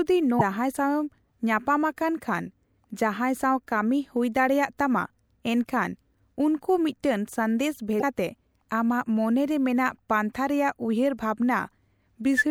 ᱡᱚᱫᱤ ᱡᱟᱦᱟᱸᱭ ᱥᱟᱣᱮᱢ ᱧᱟᱯᱟᱢ ᱟᱠᱟᱱ ᱠᱷᱟᱱ ᱡᱟᱦᱟᱸᱭ ᱥᱟᱣ ᱠᱟᱹᱢᱤ ᱦᱩᱭ ᱫᱟᱲᱮᱭᱟᱜ ᱛᱟᱢᱟ, ᱮᱱᱠᱷᱟᱱ ᱩᱱᱠᱚ ᱢᱤᱫᱴᱟᱝ ᱥᱟᱸᱫᱮᱥ ᱵᱷᱮᱡᱟ ᱠᱟᱛᱮ ᱟᱢᱟᱜ ᱢᱚᱱᱮᱨᱮ ᱢᱮᱱᱟᱜ ᱯᱟᱱᱛᱷᱟ ᱨᱮᱭᱟᱜ ᱩᱭᱦᱟᱹᱨ ᱵᱷᱟᱵᱽᱱᱟ ᱵᱤᱥᱲᱤᱭ